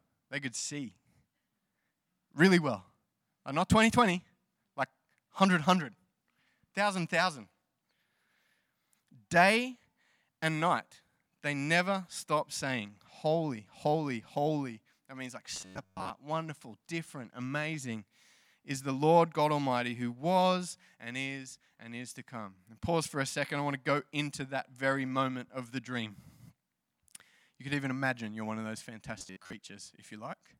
they could see really well. Not 2020, like 100, 100, 1,000, 1,000. Day and night, they never stop saying, Holy, holy, holy. That means like set apart, wonderful, different, amazing is the Lord God Almighty who was and is and is to come. And pause for a second. I want to go into that very moment of the dream. You could even imagine you're one of those fantastic creatures, if you like.